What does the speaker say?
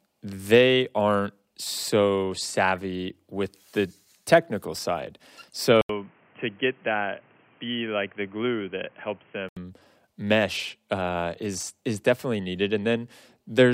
they aren't so savvy with the technical side. So to get that, be like the glue that helps them mesh uh, is is definitely needed. And then there's